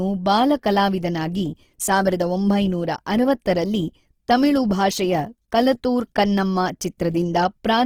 ಬಾಲ ಕಲಾವಿದನಾಗಿ ೧೯೬೦ರಲ್ಲಿ ತಮಿಳು ಭಾಷೆಯ ಕಲತೂರ್ ಕನ್ನಮ್ಮ ಚಿತ್ರದಿಂದ